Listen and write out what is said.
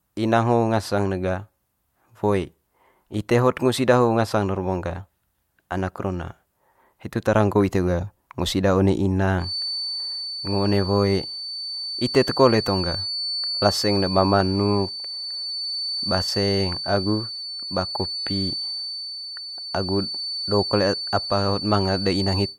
iang ho ngasang ne ga woe, ite hot ngo sida ho ngasang ne rebaong ga anak rona. Hitu tara nggo ite ga ngo sida one inang ngo one woe, ite te kole tong ga laseng ne ba manuk ba seng agu ba kopi agu do kole apa hot manga de inang hitu